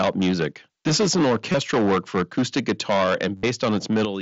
Out Music. This is an orchestral work for acoustic guitar and based on its Middle